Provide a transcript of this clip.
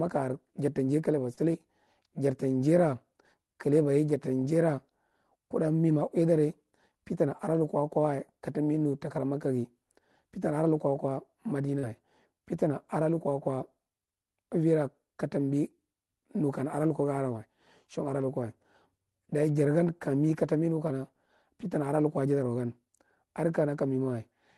maka are jara njai kaleba salai jerta mia ira kylaba ya jarta njaira kudā mima a uiyadar ye, pitana a add lukwa wa ka tambi ni takira maka ga, pitana ada lukwa akwa madina wa, pitana ada lukwa kawa eviira ka tambi nu ada lukwa kada wa ga avan wa shan ada lukuwa wa. Dayi jargan ka mi ka tambi nu kana pitana ada lukwa ajidar wa gan? Add kana ka muma wa,